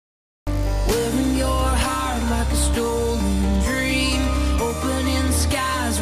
stolen dream Opening skies